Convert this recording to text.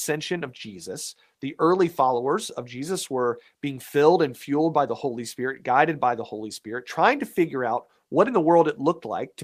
ascension of Jesus, the early followers of Jesus were being filled and fueled by the Holy Spirit, guided by the Holy Spirit, trying to figure out what in the world it looked like to